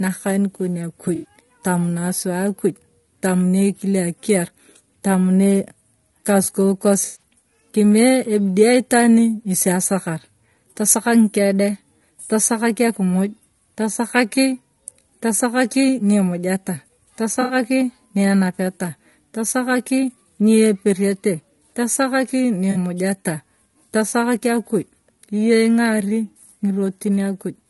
Nakan kon akuj, kitamonai suwa akuj, kitamunai suwa akuj, kitamunai ekile akiyar, kitamunai ng’ikasukou kosi kimie ebidii aitan ng’esi asakar, tasakak ng’ikede, tasakak akumuj, tasakaki, tasakak niimujeta, tasakaki ni imujeta, tasakaki nyieperete, tasakaki ni imujeta, tasakak akuj, iyong ing’ari ng’irotin akuj,